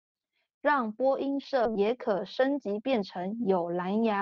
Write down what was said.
讓播音設也可升級變成有藍芽